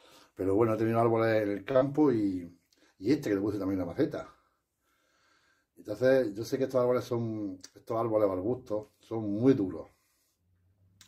Pero bueno, he tenido árboles en el campo y, y este que le puse también la maceta. Entonces, yo sé que estos árboles son, estos árboles o arbustos, son muy duros.